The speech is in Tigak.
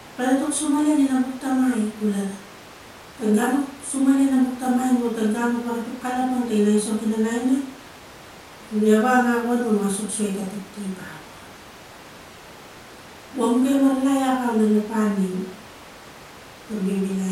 Pata tuk sumalian inia buk tamai kula tang gau nuk sumalian lo gan nuk veka tuk kalapang in tangina aisok inia naina orang agua wo nuk emaralai akau na lapamumu ta bivilai